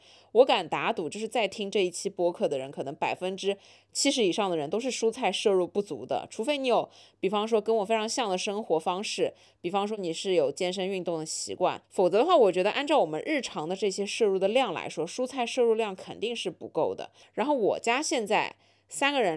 我敢打赌，就是在听这一期播客的人，可能百分之七十以上的人都是蔬菜摄入不足的，除非你有，比方说跟我非常像的生活方式，比方说你是有健身运动的习惯，否则的话，我觉得按照我们日常的这些摄入的量来说，蔬菜摄入量肯定是不够的。然后我家现在。三个人